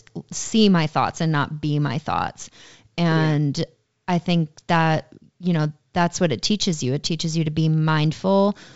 see my thoughts and not be my thoughts. And yeah. I think that, you know, that's what it teaches you. It teaches you to be mindful